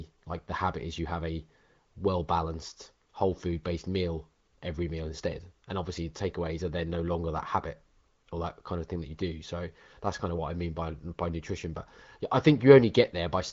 like the habit is you have a well balanced whole food based meal every meal instead. And obviously, takeaways are then no longer that habit all that kind of thing that you do. So that's kind of what I mean by by nutrition. But I think you only get there by